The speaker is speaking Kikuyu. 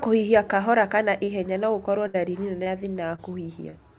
kũhihia kahora kana ihenya no gũkoro ndariri nene ya thĩna wa kũhihia